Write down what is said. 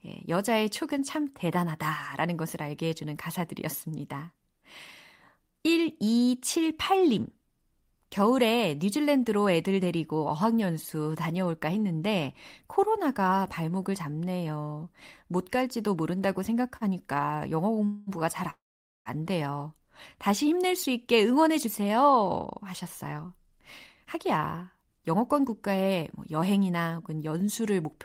예, 여자의 촉은 참 대단하다라는 것을 알게 해주는 가사들이었습니다. 1278님 겨울에 뉴질랜드로 애들 데리고 어학연수 다녀올까 했는데 코로나가 발목을 잡네요. 못 갈지도 모른다고 생각하니까 영어 공부가 잘 안 돼요. 다시 힘낼 수 있게 응원해 주세요. 하셨어요. 하기야. 영어권 국가에 뭐 여행이나 혹은 연수를 목표로